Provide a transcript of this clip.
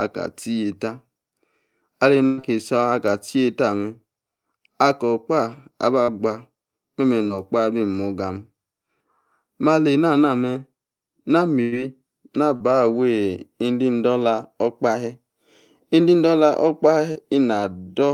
aka, afie yieta aleni aki sor, aka tie, yieta ammer, akor-kpa, aba, gba memer, nor kpa abi morga mer, malena-na, mer na miwi, aba awi ende-idola okpache, ende, idola, okpache ína chu,